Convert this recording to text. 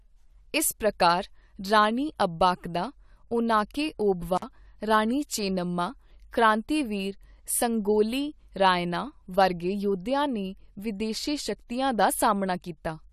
ਇਸ ਪ੍ਰਕਾਰ ਰਾਣੀ ਅਬਬਾਕਦਾ, ਓਨਾਕੇ ਓਬਵਾ, ਰਾਣੀ ਚੇਂਨੰਮਾ, ਕ੍ਰਾਂਤੀਵੀਰ ਸੰਗੋਲੀ ਰਾਯੰਨਾ ਵਰਗੇ ਯੋਧਿਆਂ ਨੇ ਵਿਦੇਸ਼ੀ ਸ਼ਕਤੀਆਂ ਦਾ ਸਾਹਮਣਾ ਕੀਤਾ।